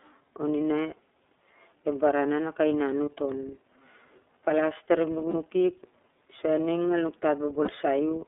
onina ep banana ka inan ot on, palas tar ep nuknukik su aning al nuktat bobolsai u.